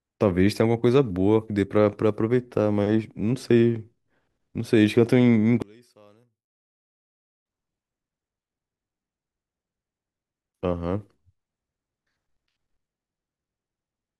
Talvez tenha alguma coisa boa que dê pra, pra aproveitar, mas não sei. Não sei, eles cantam em inglês só, né? Aham.